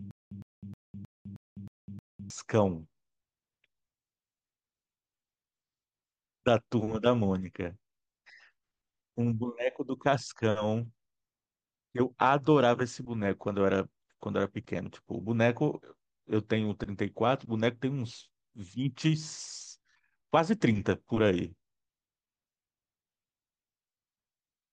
Cascão, da Turma da Mônica. Um boneco do Cascão. Eu adorava esse boneco quando eu era, quando eu era pequeno. Tipo, o boneco, eu tenho 34, o boneco tem uns 20 quase 30 por aí.